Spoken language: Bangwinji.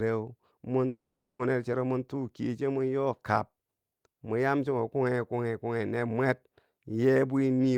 reu montuu funer chero montuu kuye che mon yo kab, mo yam chiko kunghe, kunghe, kunghe ner mwer, yee bwi niwo